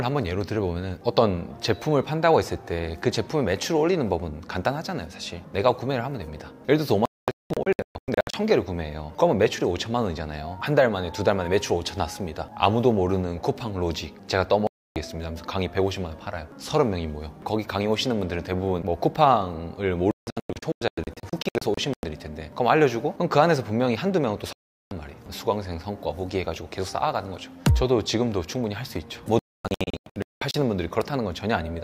한번 예로 들어보면 어떤 제품을 판다고 했을 때 그 제품의 매출을 올리는 법은 간단하잖아요 사실 내가 구매를 하면 됩니다 예를 들어서 5만 원짜리 상품 을 올려요 그럼 내가 1000개를 구매해요 그러면 매출이 5천만 원이잖아요 한 달 만에 두 달 만에 매출 5천 났습니다 아무도 모르는 쿠팡 로직 제가 떠먹여 드리겠습니다 하면서 강의 150만 원 팔아요 30명이 모여 거기 강의 오시는 분들은 대부분 뭐 쿠팡을 모르는 사람들과 초보자들일 텐데 후킹돼서 오신 분들일 텐데 그럼 알려주고 그럼 그 안에서 분명히 한두 명은 또 성과 말이에요 수강생 성과 호기해가지고 계속 쌓아가는 거죠 저도 지금도 충분히 할 수 있죠 모든 강의를 파시는 분들이 그렇다는 건 전혀 아닙니다.